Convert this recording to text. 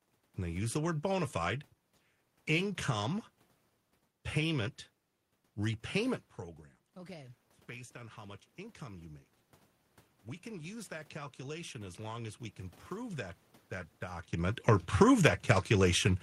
and they use the word bona fide, income payment repayment program. Okay. It's based on how much income you make. We can use that calculation as long as we can prove that that document or prove that calculation